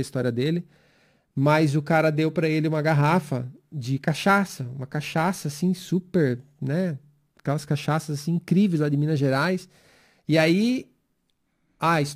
história dele, mas o cara deu para ele uma garrafa de cachaça, uma cachaça assim super, né? Aquelas cachaças assim incríveis lá de Minas Gerais. E aí a